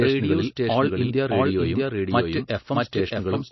radio സ്റ്റേഷനുകളിൽ all India റേഡിയോയും മറ്റ് എഫ്എം സ്റ്റേഷനുകളും